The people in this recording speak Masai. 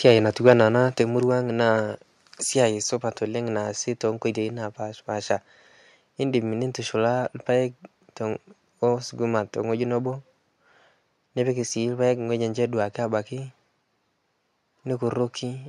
is a good job done in our area in different ways as you can mix maize and kales in one piece of land or you can choose to plant them separately and make sure you weed and also